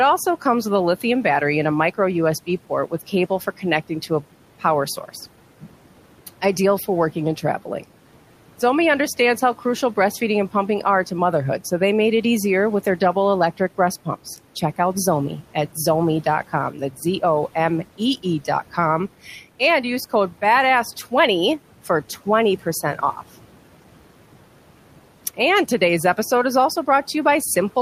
also comes with a lithium battery and a micro USB port with cable for connecting to a power source. Ideal for working and traveling. Zomee understands how crucial breastfeeding and pumping are to motherhood, so they made it easier with their double electric breast pumps. Check out Zomee at zomee.com. That's Z O M E E.com. And use code BADASS20 for 20% off. And today's episode is also brought to you by Simple